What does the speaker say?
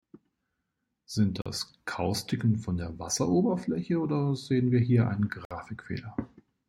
Sind das Kaustiken von der Wasseroberfläche oder sehen wir hier einen Grafikfehler?